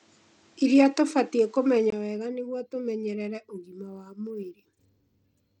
iria tũbatiĩ kũmenya wega nĩguo tũmenyerere ũgima wa mwĩrĩ